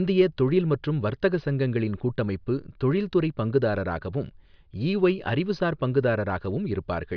இந்திய தொழில் மற்றும் வர்த்தக சங்கங்களின் கூட்டமைப்பு தொழில்துறை பங்குதாரராகவும், ஈஒய் அறிவுசார் பங்குதாரராகவும் இருப்பார்கள்.